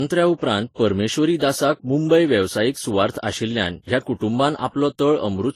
स्वातंत्र्याउपरांत परमेश्वरीदासाक मुंबय वेवसायीक सुवार्थ आशिल्ल्यान ह्या कुटुंबान आपलो तळ